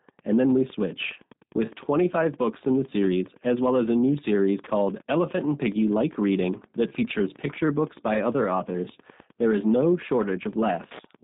and then we switch. With 25 books in the series, as well as a new series called Elephant and Piggy Like Reading that features picture books by other authors, there is no shortage of laughs